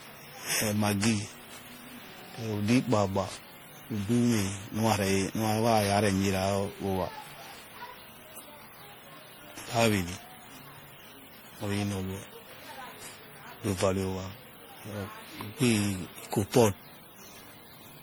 eh eh maggi udi ikpaba udu ume nura re nura ra renierah owa aviri aviri nor ruwe